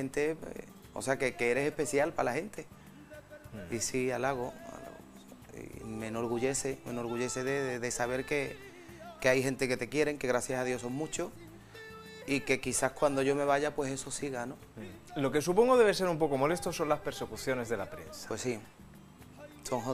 gente... Eh, o sea, que, eres especial para la gente. Mm. Y sí, halago. me enorgullece, me enorgullece de, saber que, hay gente que te quieren, que gracias a Dios son muchos. Y que quizás cuando yo me vaya, pues eso siga, ¿no? Mm. Lo que supongo debe ser un poco molesto son las persecuciones de la prensa. Pues sí, son